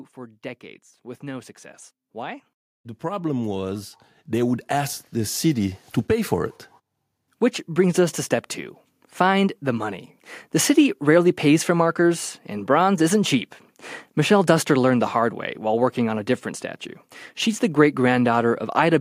for decades with no success. Why? The problem was they would ask the city to pay for it. Which brings us to step two find the money. The city rarely pays for markers, and bronze isn't cheap. Michelle Duster learned the hard way while working on a different statue. She's the great granddaughter of Ida